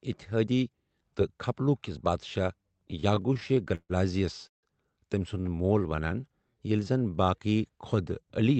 اِتحٲدی تہٕ كھپلوُ كِس بادشاہ یاگو شے گلازی یس تمہِ سٗند مول ونان ، ییلہِ زن باٍقٕیہ خود علی